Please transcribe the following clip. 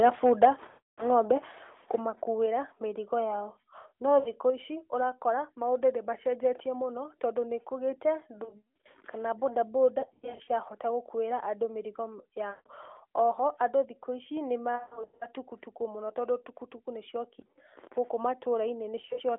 bunda ng'ombe kũmakuĩra mĩrigo yao, no thikũ ici ũrakora maũndũ nĩmacenjetie mũno tondũ nĩkũgĩte nduthi kana bodaboda iria cirahota gũkuĩra andũ mĩrigo yao, oho andũ thukũ ici nĩmarahũthĩra tukutuku mũno tondũ tukutuku nĩciokire gũkũ matũra-inĩ nĩcio